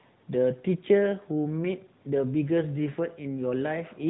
the teacher who made the biggest different in your life